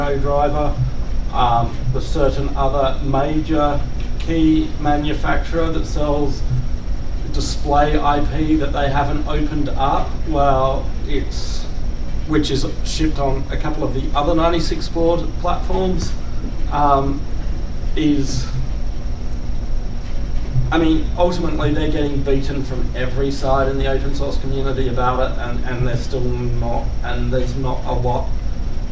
driver, um, the certain other major key manufacturer that sells display IP that they haven't opened up, well, it's which is shipped on a couple of the other 96 board platforms, um, is I mean, ultimately they're getting beaten from every side in the open source community about it, and, and there's still not, and there's not a lot,